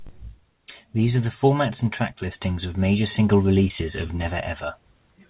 These are the formats and track listings of major single releases of "Never Ever".